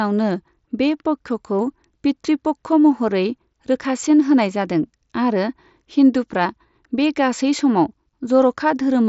बे पक्षखौ पितृ पक्ष महरै रोखासिन होनाय जादों आरो हिन्दुफ्रा बे गासै समाव जर'खा धोरोमारि